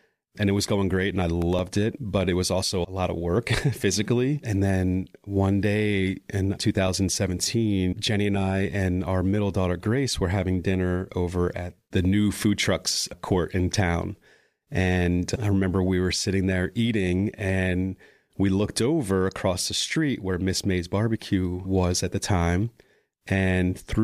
and it was going great and I loved it, but it was also a lot of work physically. And then one day in 2017, Jenny and I and our middle daughter Grace were having dinner over at the new food trucks court in town. And I remember we were sitting there eating and we looked over across the street where Miss May's barbecue was at the time. And through